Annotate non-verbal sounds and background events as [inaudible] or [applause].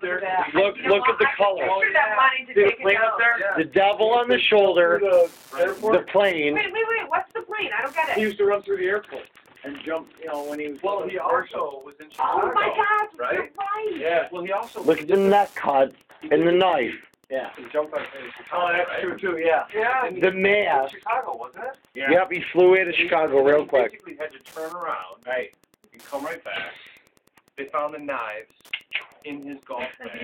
there? Yeah. Look, you know look what? at the I color. that to the take plane up there? Yeah. The devil on the shoulder, the, the plane. Wait, wait, wait. What's the plane? I don't get it. He used to run through the airport and jump, you know, when he was. Well, he also was in oh Chicago. Oh my God! Right? You're right. Yeah. Well, he also. Look at the neck cut and the knife. Yeah. He jumped on the Chicago. Oh, that's right? true too. Yeah. Yeah. the mask. Chicago, wasn't it? Yeah. Yep. He flew into Chicago he, real he quick. Basically, had to turn around. Right. And come right back. They found the knives in his golf [laughs] bag.